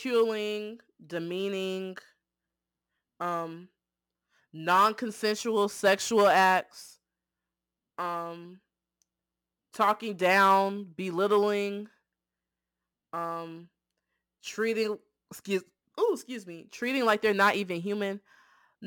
ridiculing, demeaning, um, non-consensual sexual acts um talking down, belittling, um treating excuse oh excuse me, treating like they're not even human.